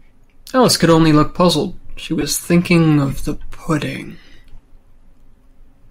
Alice could only look puzzled: she was thinking of the pudding.